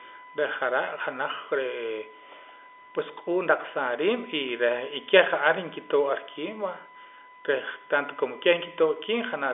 reh ja're' janaj re'ee pues q'uun raqsaa riib' y reh keh ja'ar kitoo'ar kiib' va reh tanto komo keh nkitoo'ar kiib' janaj